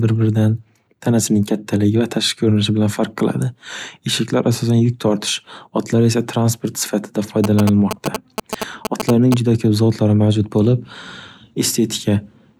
bir-biridan tanasining kattaligi va tashki ko'rinishi bilan farq qiladi. Eshaklar asosan yuk tortish, otlar esa transport sifatida foydalanilmoqda. Otlarning juda ko'p zotlari mavjud bo'lib, estetika